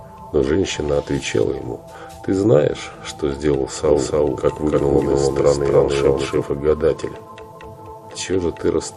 Но женщина отвечала ему, ты знаешь, что сделал Саул, как выгнал он из страны волшебников и гадателей. Чего же ты